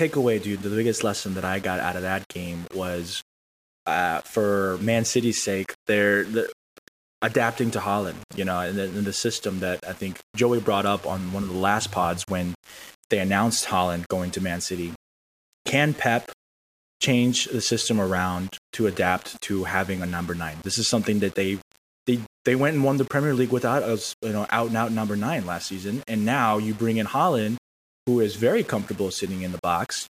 takeaway, dude, the biggest lesson that I got out of that game was uh, for Man City's sake, they're, they're adapting to Haaland, you know, and and the, system that I think Joey brought up on one of the last pods when they announced Haaland going to Man City. Can Pep change the system around to adapt to having a number nine. This is something that they they they went and won the Premier League without us, you know, out and out number nine last season. And now you bring in Haaland, who is very comfortable sitting in the box,